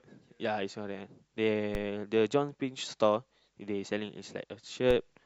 ya I saw that they the John pinch store they selling is like a shirt